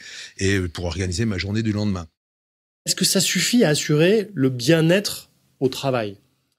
et pour organiser ma journée du lendemain. Est-ce que ça suffit à assurer le bien-être au travail